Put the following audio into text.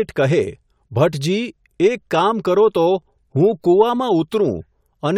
કહે, 'ભટજી ! એક કામ કરો તો, હું કુવામાં ઊતરું અને